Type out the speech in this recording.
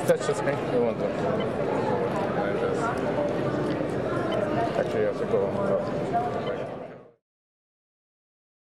that's just me. It will Actually, I have to go on. Oh.